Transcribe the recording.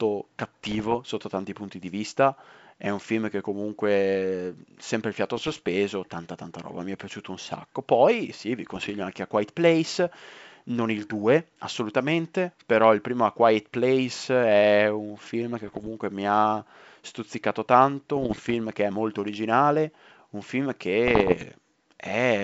molto cattivo sotto tanti punti di vista, è un film che comunque sempre il fiato sospeso, tanta tanta roba, mi è piaciuto un sacco. Poi sì, vi consiglio anche a Quiet Place non il 2 assolutamente, però il primo A Quiet Place è un film che comunque mi ha stuzzicato tanto, un film che è molto originale, un film che è